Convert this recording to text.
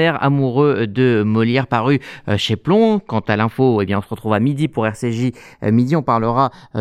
amoureux de Molière paru euh, chez Plomb. Quant à l'info, eh bien on se retrouve à midi pour RCJ. Euh, midi, on parlera